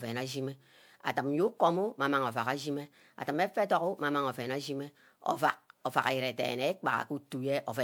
oven ashimeh adim ukom oh amang ovak ashime adim eta etok oh amang ovak ashime ovak ovak ire dene ikpaha ke utu oven